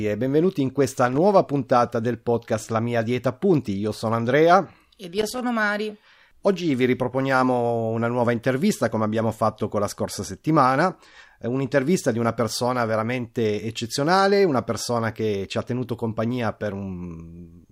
e benvenuti in questa nuova puntata del podcast La mia dieta appunti. Io sono Andrea. Ed io sono Mari. Oggi vi riproponiamo una nuova intervista come abbiamo fatto con la scorsa settimana. un'intervista di una persona veramente eccezionale, una persona che ci ha tenuto compagnia per un